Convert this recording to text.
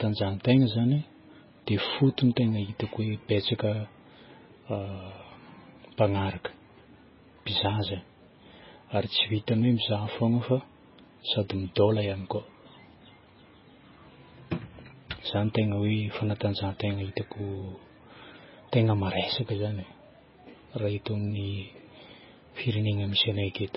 fanatanjahan-tegna zagny dia foty no tegna hitako hoe betsaka mpagnaraka. Mpizaha zagny. Ary tsy vitagn'ny hoe mizaha fôgna fô sady midôla ihany koa. Zagny no tegna hoe fanatanjahan-tegna hitako, tegna maresaka zagny e, raha eto amin'ny firenena misy anay aketo.